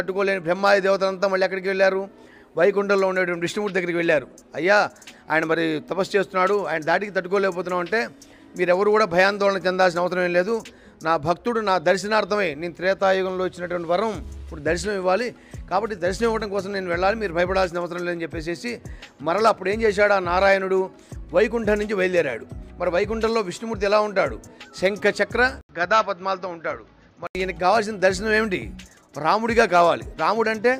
తట్టుకోలేని బ్రహ్మాది దేవతలంతా మళ్ళీ ఎక్కడికి వెళ్ళారు వైకుంఠంలో ఉండేటువంటి విష్ణుమూర్తి దగ్గరికి వెళ్ళారు అయ్యా ఆయన మరి తపస్సు చేస్తున్నాడు ఆయన దాటికి తట్టుకోలేకపోతున్నాం అంటే మీరెవరు కూడా భయాందోళన చెందాల్సిన అవసరం ఏం లేదు నా భక్తుడు నా దర్శనార్థమే నేను త్రేతాయుగంలో ఇచ్చినటువంటి వరం ఇప్పుడు దర్శనం ఇవ్వాలి కాబట్టి దర్శనం ఇవ్వడం కోసం నేను వెళ్ళాలి మీరు భయపడాల్సిన అవసరం లేదని చెప్పేసి మరలా అప్పుడు ఏం చేశాడు ఆ నారాయణుడు వైకుంఠం నుంచి బయలుదేరాడు మరి వైకుంఠంలో విష్ణుమూర్తి ఎలా ఉంటాడు శంఖ చక్ర గదా పద్మాలతో ఉంటాడు మరి ఈయనకి కావాల్సిన దర్శనం ఏమిటి రాముడిగా కావాలి రాముడు అంటే